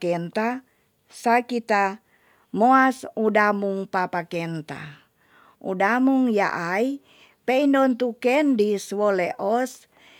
pakenta saki ta moas udambung papa kenta u damung yaai peindon tu kendis wo leos